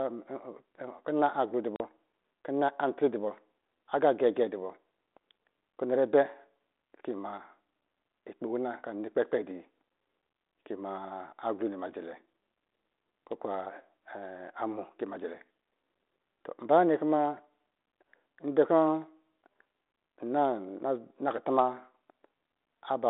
kina aglo dɔ bɔ kina an tri dɔ bɔ agā gɛgɛ dɔ bɔ, kɔ̄ nɛrɛ bɛ kɔ̄ yi ma aglo nnɛ jɛrɛ, amo kɔ̄ yi ma jɛrɛ ndrɛ kɔ̄ nna nakutuma aba